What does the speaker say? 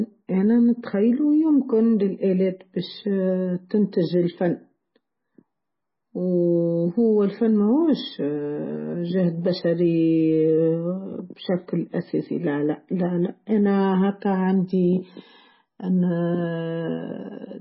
أنا نتخيلو يمكن للآلات بيش تنتجو الفن ووو الفن موش چهد بشري بشكل أساسي لا لا لا لا أنا هاكا عندي أناااااااا